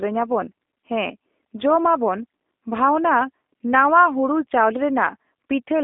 ᱥᱮᱨᱮᱧᱟᱵᱚᱱ, ᱦᱮᱸ ᱡᱚᱢᱟᱵᱚᱱ ᱵᱷᱟᱹᱣᱱᱟᱹ ᱱᱟᱣᱟ ᱦᱩᱲᱩ ᱪᱟᱣᱞᱮ ᱨᱮᱱᱟᱜ ᱯᱤᱴᱷᱟᱹᱼᱞᱟᱴᱷᱟ